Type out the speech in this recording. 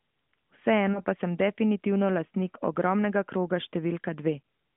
Vseeno pa sem definitivno lastnik ogromnega kroga številka dve!